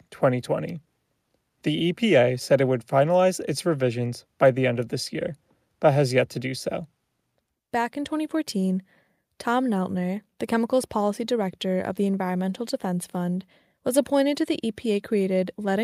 2020. The EPA said it would finalize its revisions by the end of this year but has yet to do so. Back in 2014, Tom Neltner, the Chemicals Policy Director of the Environmental Defense Fund, was appointed to the EPA created Lead